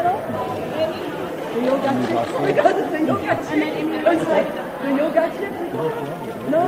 And then Emily was like, when your guy no,